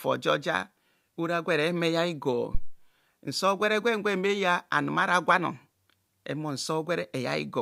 efor gwora gwere humor eyai gor. nsor gwere bhe ya anu ara gwo ehumo nsor gwere eyaigor.